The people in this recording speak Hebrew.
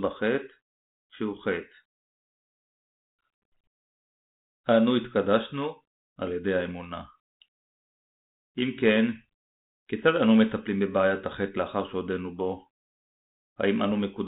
בחטא כשהוא חטא. אנו התקדשנו על ידי האמונה. אם כן, כיצד אנו מטפלים בבעיית החטא לאחר שהודינו בו? האם אנו מקודשים